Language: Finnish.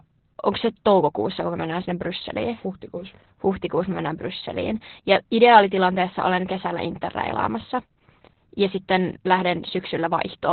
onko se toukokuussa, kun me mennään sinne Brysseliin? Huhtikuussa huhtikuussa mennään Brysseliin. Ja ideaalitilanteessa olen kesällä interreilaamassa. Ja sitten lähden syksyllä vaihtoon.